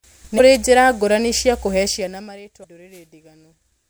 kũrĩ njĩra ngũrani cia kũhee ciana marĩtwa ndũrĩrĩ ndiganu.